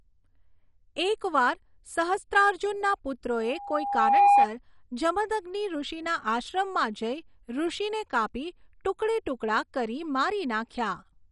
એક વાર સહસ્ત્રાર્જુનના પુત્રોએ કોઈ કારણસર જમદગ્નિઋષિના આશ્રમમાં જઈ ઋષિને કાપી ટુકડે ટુકડા કરી મારી નાખ્યા.